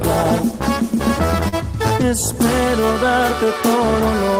claro. Espero darte todo lo